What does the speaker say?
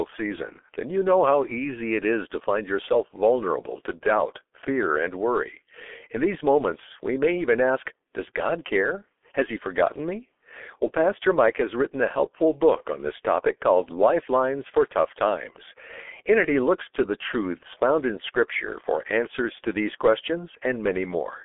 season, then you know how easy it is to find yourself vulnerable to doubt, fear, and worry. In these moments, we may even ask, Does God care? Has He forgotten me? Well, Pastor Mike has written a helpful book on this topic called Lifelines for Tough Times. In it, he looks to the truths found in Scripture for answers to these questions and many more.